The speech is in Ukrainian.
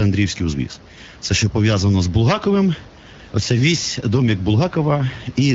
Андріївський узвіз. Це ще пов'язано з Булгаковим. Оця вісь домік Булгакова і